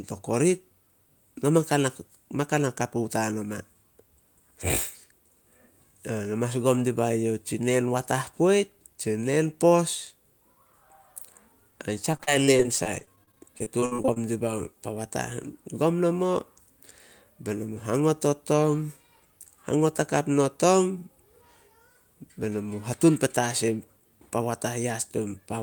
to korit. No makana- makana kapu tan oma. No mas gom dibae youh tsi neen watah poit, tsi neen pos ain saha kain neen sai ke tuan gom dibao pa watah. Gom nomo beno mu hangot o tong, hangot hakap no tong, beno mu hatun petas in pa watah yas tin pa